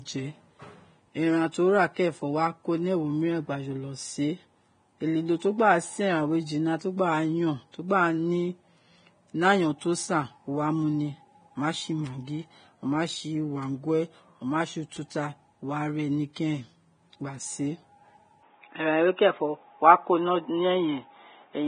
je eran ti uwo ra kẹrẹn fọ, wo wa ko ni ewo iniren gba jolo sē, ēlilo ti wo gbāā sē ẹran wē fina ti o gbáà yon ti o gba ne a yon ti o san wami ni o ma sē maggi o ma se luosh gue, o ma se ututa ware ni keren gba sēē eran we kẹrẹn fo wa ko mi eyen